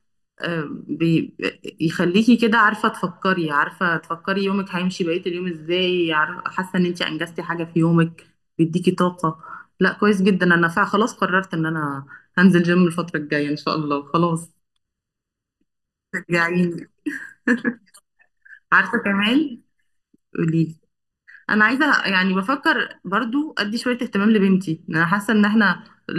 آه، بي يخليكي كده عارفة تفكري عارفة تفكري يومك هيمشي بقية اليوم ازاي عارفة حاسة ان انت انجزتي حاجة في يومك بيديكي طاقة لا كويس جدا انا فعلا خلاص قررت ان انا هنزل جيم الفترة الجاية ان شاء الله خلاص شجعيني عارفه كمان قولي لي انا عايزه يعني بفكر برضو ادي شويه اهتمام لبنتي انا حاسه ان احنا